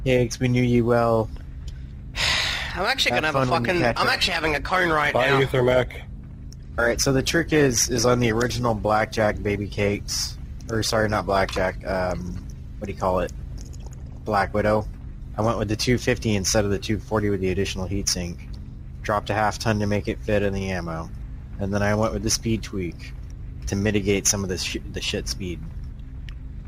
Eggs, We knew you well. I'm actually have gonna have a fucking. I'm actually having a cone right Bye, now. Bye, Ethermac. All right, so the trick is is on the original blackjack baby cakes, or sorry, not blackjack. Um, what do you call it? Black Widow. I went with the 250 instead of the 240 with the additional heatsink. Dropped a half ton to make it fit in the ammo, and then I went with the speed tweak to mitigate some of the sh the shit speed.